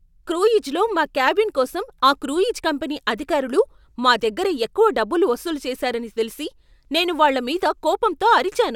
క్రూయిజ్లో మా క్యాబిన్ కోసం ఆ క్రూయిజ్ కంపనీ అధికారులు మా దగ్గర ఎక్కువ డబ్బులు వసూలు చేశారని తెలిసి నేను వాళ్ళ మీద కోపంతో అరిచాను.